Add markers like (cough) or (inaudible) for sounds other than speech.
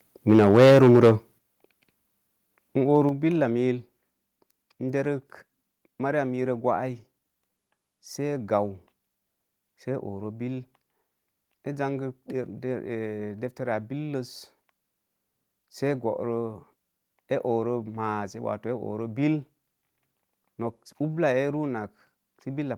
mina wee rumro n oruk billa mill, n der mariya mero gwai se gan se ee oro bill, ee zangik (hesitation) deptere a billəz, sə ee goro ee ooro mazz, ee ooro bill nok ublaa ee ruunak sə billa